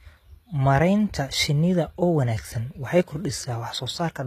Maareynta shinnida oo wanaagsan waxay kordhisaa wax soo saarka